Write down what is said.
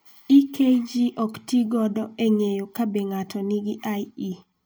EKG ok tigodo e ng�eyo ka be ng�ato nigi IE.